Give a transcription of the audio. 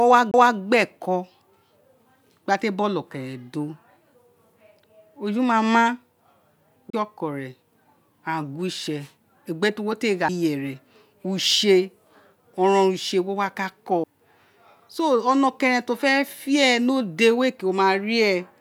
ore a gbe eko gba te bi ọnọkẹrẹn do eju ma ma kin ọkọ re aghan gwe itse egbe ti wo té gha biri iyẹrẹ usé oronron usé wo wa ka ko so onokeren to fẹ fi ẹ ni ode wé ké o ma fi ẹ